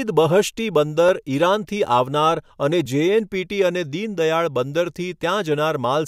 Beheshti બંદર, ઇરાનથી આવનાર અને જેએનપીટી અને દીનદયાળ બંદરથી ત્યાં જનાર